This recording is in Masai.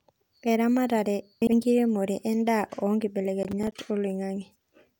Eramatare wenkiremore, en'daa oo inkibelekenyat oo loing'ang'e